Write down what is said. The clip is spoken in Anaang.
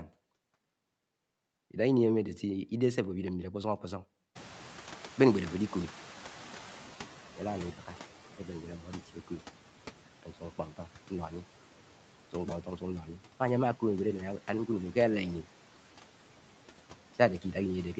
idaha ini emi idehe se áfo áwile mmile ókpo̱so̱n, ben nwed ófo likód ái̱á anun idaka āke ben nwed ammo̱ alitie ako̱d, ami nśuk nkpo̱n nno anye, nsuk ńkpón úto̱n nsu̱k ṉṉo̱ anye, nńye nóhá anye amakod nwed ade imá nkud nwó ke alád ini sa̱ ade ke idaha ini ade ake